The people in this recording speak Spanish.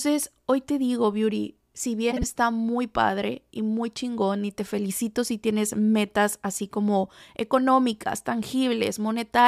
hoy te digo, Beauty, si bien está muy padre y muy chingón y te felicito si tienes metas así como económicas, tangibles, monetarias,